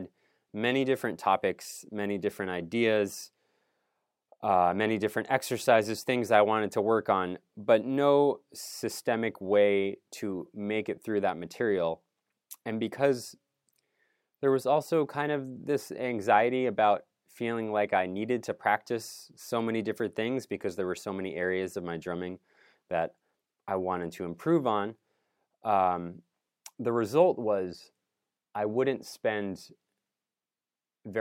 many different topics, many different ideas, uh, many different exercises, things I wanted to work on, but no systemic way to make it through that material. And because there was also kind of this anxiety about feeling like I needed to practice so many different things because there were so many areas of my drumming that I wanted to improve on. Um, the result was I wouldn't spend very